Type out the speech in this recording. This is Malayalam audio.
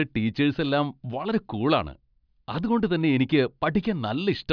ടീച്ചേസ് എല്ലാം വളരെ കൂൾ ആണ്, അതുകൊണ്ട് തന്നെ എനിക്ക് പഠിക്കാൻ നല്ല